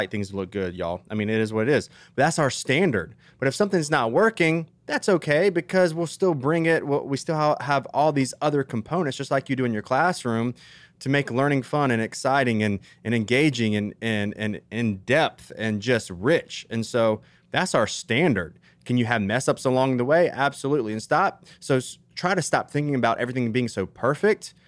like things to look good, y'all. I mean, it is what it is. But that's our standard. But if something's not working, that's okay because we'll still bring it. We still have all these other components, just like you do in your classroom, to make learning fun and exciting and, and engaging and, and, and in depth and just rich. And so that's our standard. Can you have mess ups along the way? Absolutely. And stop. So try to stop thinking about everything being so perfect